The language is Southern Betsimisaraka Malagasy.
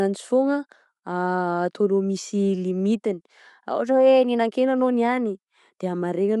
fôgna ataonao misy limitiny ohatra hoe, nihina-kena anao niany, de amaraina